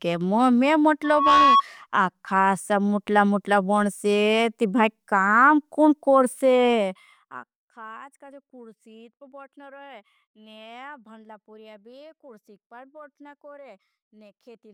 मुटलो बनू अखा सब मुटला मुटला बन। शे तिभाई काम कुण कर शे अखा आज काज कुर्शी पर बतन रहे ने। भन्डलापुरियाबी कुर्शी पर बतन करे ने खेतिनर